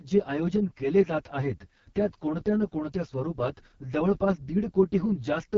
जे आयोजन केले जात आहेत, त्यात कोणत्या ना कोणत्या स्वरूपात जवळपास दीडकोटीहून जास्त